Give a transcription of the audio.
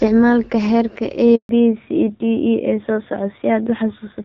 Isticmaal xeerka ABCDE ee soo socda si aad u xasuusato